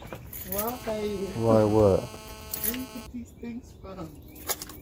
Why what? Where do you get these things from?